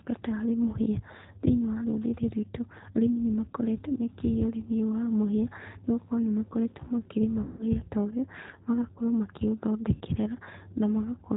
tarĩ mũhĩa. Thĩiniĩ wa rũrĩrĩ rwitũ, arĩmi nĩ makoretwo mekĩrĩĩre ũrĩmi ũyũ wa mũhĩa, nĩ gukorwo nĩ makoretwo makĩrĩma mũhĩa ta ũyũ, magakorwo makĩũthondekerera , na magakorwo